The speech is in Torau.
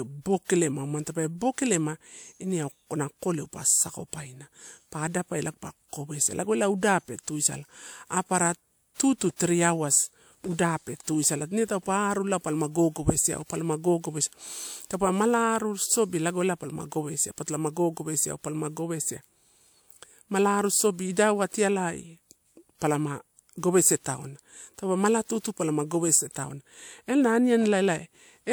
bobokeleema umano, tape bobokeleema in eau kokoleu pa sakopaina. Pa adapaia lago pa gowesia lago ela udape tuisala, apara two to three hours uda pee tuisala. Ine taupe arulalao palama gogowesia eu, palama gogowesiaeu, taupe mala aru sosobi lago ela palama gogowesiaeu, patolama gogowesiaeu, palama gowesia. Mala aru asosobi idai hour tialai palama gowese tauna, taupe mala tutu palama gowese tauna. Elna aniani ela, elai